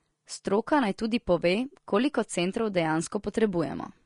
Stroka naj tudi pove, koliko centrov dejansko potrebujemo.